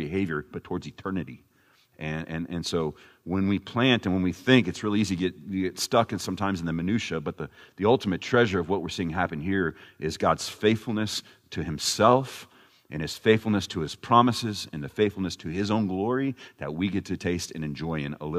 behavior, but towards eternity. And, and, and so when we plant and when we think, it's really easy to get, you get stuck and sometimes in the minutia. but the, the ultimate treasure of what we're seeing happen here is God's faithfulness to himself and his faithfulness to his promises and the faithfulness to his own glory that we get to taste and enjoy in a little